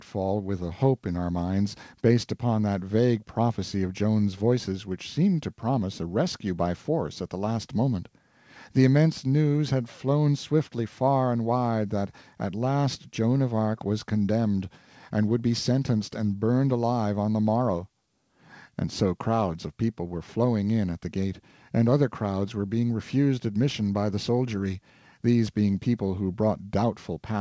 nightfall with a hope in our minds, based upon that vague prophecy of Joan's Voices which seemed to promise a rescue by force at the last moment. The immense news had flown swiftly far and wide that at last Joan of Arc was condemned, and would be sentenced and burned alive on the morrow. And so crowds of people were flowing in at the gate, and other crowds were being refused admission by the soldiery these being people who brought doubtful